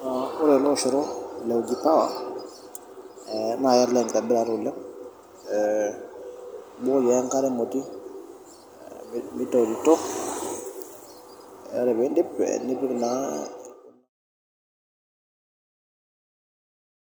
Ah ore ele oshoro le uji power eh naa kelelek ekitobirata oleng . Eh ibukoki ake enkare emoti mitokitok eh ore pee idip nipik naa, kuna ingredients inonok ashu kuna tokitin duo oshi nikiyierie